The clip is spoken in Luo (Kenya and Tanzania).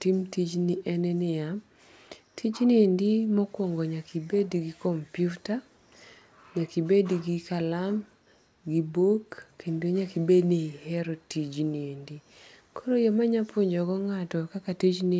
tim tijni en ni ya, tijniendi mokuongo nyaka ibed gi komputa nyaka ebed gi kalam gi buk kendo nyaka ibedni ehero tijniendi, koro yo ma nyalo puonjogo nga'to kaka tijigni